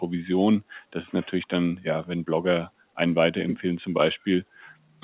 Provision. Das ist natürlich dann, ja, wenn Blogger einen weiterempfehlen zum Beispiel.